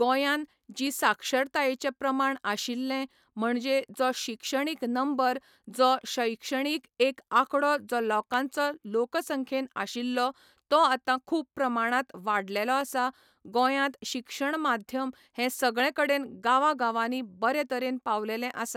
गोंयान जी साक्षरतायेचें प्रमाण आशिल्ले म्हणजे जो शिक्षणीक नंबर जो शैक्षणीक एक आंकडो जो लोकांचो लोक संख्येन आशिल्लो तो आतां खूब प्रमाणांत वाडलेलो आसा गोंयांत शिक्षण माध्यम हें सगळें कडेन गांवा गांवानी बरें तरेन पावलेलें आसा